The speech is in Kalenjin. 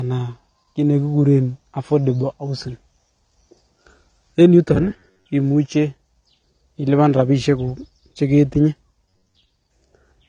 ana kit nekikuren affordable housing en yuton imuche ilipan ropisiek kuk cheketinye